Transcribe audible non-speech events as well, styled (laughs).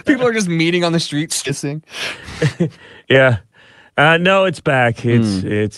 People are just meeting on the street, kissing. (laughs) yeah. Uh, no, it's back. It's mm. it's